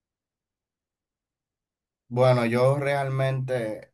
Bueno, yo realmente